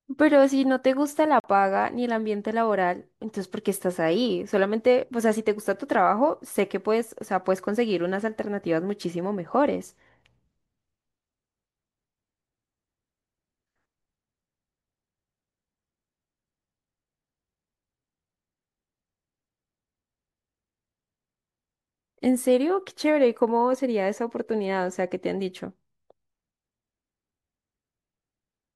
Pero si no te gusta la paga ni el ambiente laboral, entonces ¿por qué estás ahí? Solamente, o sea, si te gusta tu trabajo, sé que puedes, o sea, puedes conseguir unas alternativas muchísimo mejores. ¿En serio? Qué chévere. ¿Y cómo sería esa oportunidad? O sea, ¿qué te han dicho?